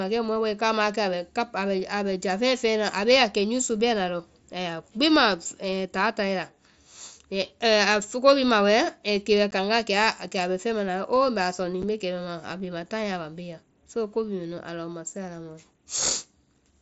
kɛ mɔɛ bɔɔ i kaama wa kɛ ai ti jáfeŋɛ fɛna a be a ke usu bɛ bɔ lɔ, a ya gbi ma taátáa la, ko bhii ma wɛɛ ai ke kaŋ wa kɛ a bɛ fɛma na alɔ oo mbɛ a sɔ ni mbɛ kɛ mɛɛ oo, taaŋɛ a baŋ bee ya, so ko bhii mɛnu alaoma sɛiala mɔhamadi